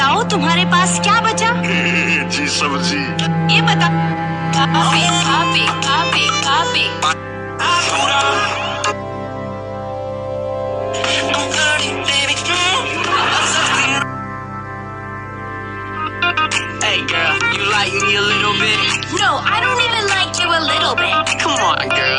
बताओ तुम्हारे पास क्या बचा जी सब्जी ये बता Hey girl, you like me a little bit? No, I don't even like you a little bit. Come on, girl,